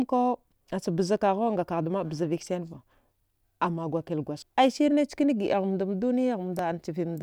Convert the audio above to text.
achabzakau akaghdamaə bza vəiksaniva amagwakil gwadjgafta aisirni chkini giəaghmda mduniyaghamda chvinda